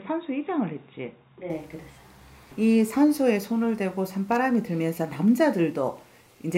산소 이장을 했지 네 그래서 이 산소에 손을 대고 산바람이 들면서 남자들도 이제